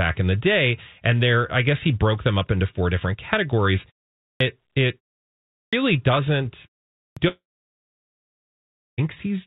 back in the day. And there, I guess he broke them up into four different categories. it, it really doesn't, don't thinks he's